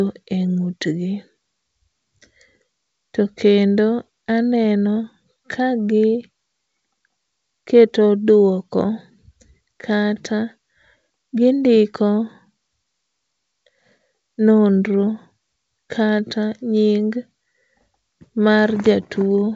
e ng'ut gi. To kendo aneno kagiketo duoko kata gindiko nonro kata nying mar jatuo